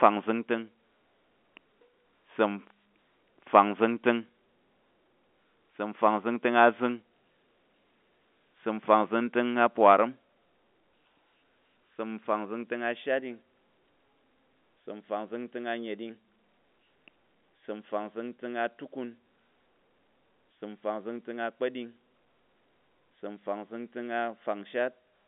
afangzəngtəng, ìsəm fangzəngtəng, ìsəm fangzəngtəng azəng, ìsəm fangzəngtəng aparəm, ìsəm fangzəngtəng ashatɗing, ìsəm fangzəngtəng annəɗing, ìsəm fangzəngtəng atukun, ìsəm fangzəngtəng akpa̱ɗing, ìsəm fangzəngtəng afangshat,